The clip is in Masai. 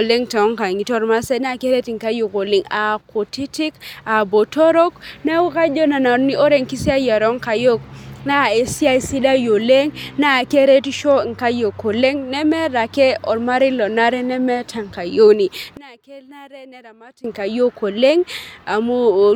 oleng tonkang'itie ormasae naa keret inkayiok oleng akutitik abotorok neku kajo naa nanu ore enkisiayiare onkayiok naa esiai sidai oleng naa keretisho inkayiok oleng nemeeta ake ormarei lonare nemeeta enkayioni naa kenare neramat inkayiok oleng amu